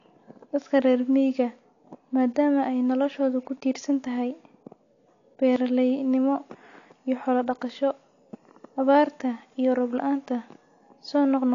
dadka reer miyiga maadaama ay noloshoodu ku tiirsan tahay beeraleynimo iyo xoolo-dhaqasho. Abaarta iyo roob la’aanta soo